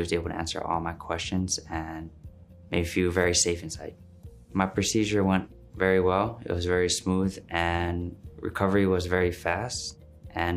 was able to answer all my questions and made me feel very safe inside. My procedure went very well. It was very smooth and recovery was very fast and